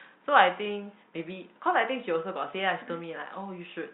so I think maybe cause I think she also got say lah she told me like oh you should